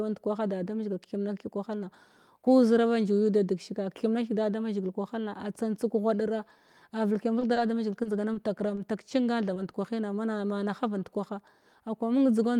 ndkwaha da da mazhigil kethemna kethig kəwahala na ku zira ba njuguda deg shig keth kiyam na kethig da da mazhigil kawahal na a tsam tseg kəghuaɗira a vulkiyam vulg da da mazhigil kənjdigan mtakra mtak cingan tha band kwahina mana ma nahav ndkwaha a kwa mung dugwan